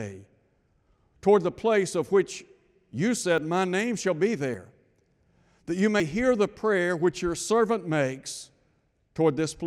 day, toward the place of which you said, My name shall be there, that you may hear the prayer which your servant makes toward this